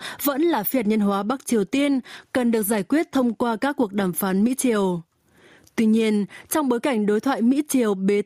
vẫn là phiệt nhân hóa Bắc Triều Tiên cần được giải quyết thông qua các cuộc đàm phán Mỹ-Triều. Tuy nhiên, trong bối cảnh đối thoại Mỹ-Triều bế